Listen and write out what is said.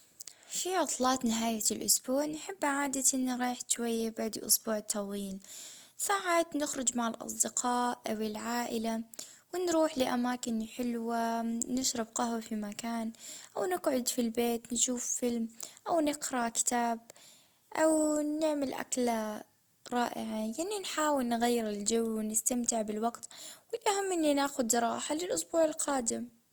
اه نحب الويك -اند نرتاح فيه يا إما نكمل مسلسل ولا فيلم ولا نطلع مع صحابي نشربوا جهوة اه ولا نجضي شوية وجت مع العيلة.